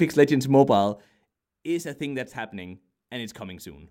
Apex Legends Mobile is a thing that's happening and it's coming soon.